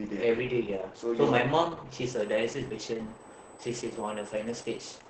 everyday ya so my mum she is a dialysis patient she is on a final stage